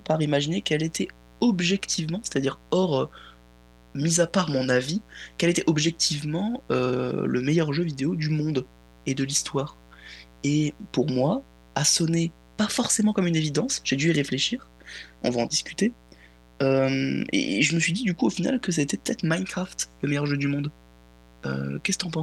par imaginer quel était objectivement, c'est-à-dire hors, euh, mis à part mon avis, quel était objectivement euh, le meilleur jeu vidéo du monde et de l'histoire. Et pour moi, a sonné pas forcément comme une évidence, j'ai dû y réfléchir, on va en discuter euh, et, et je me suis dit du coup au final que c'était peut-être Minecraft, le meilleur jeu du monde. Euh, qu'est-ce que t'en